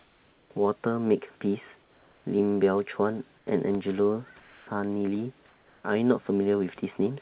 Walter Makepeace Lim Biow Chuan and Angelo Sanelli Are YOU not familiar with These Names